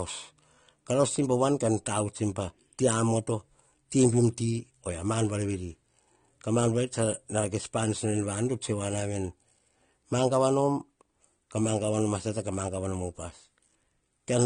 karaus tsa imba wan ka tavuts ti amoto ti imbim ti. Oria mar buar veri, mar buar veri tsa ra kes panis nora en vanu to tsue wana veni, mangava nom, ka mangava nom a sata, ka mangava nom a upas. Kan